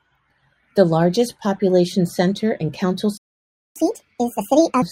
The largest population centre and council seat is the city of